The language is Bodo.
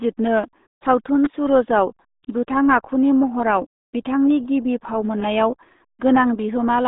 अजितनो सावथुन सूरजआव दुथां आखुनि महराव बिथांनि गिबि फाव मोन्नायाव गोनां बिहोमा